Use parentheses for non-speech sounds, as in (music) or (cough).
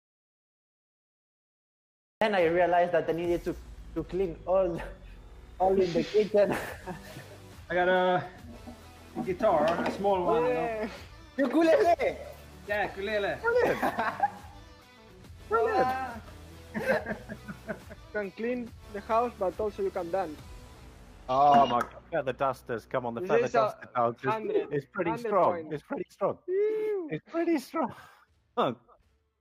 then I realized that I needed to to clean all all in the kitchen. (laughs) I got a, guitar, a small one. Yeah. Ukulele. Yeah, ukulele. Brilliant. (laughs) you can clean the house, but also you can dance. Oh my god, dust dusters, come on, the feather duster dogs pretty strong. It's pretty strong. It's pretty strong punk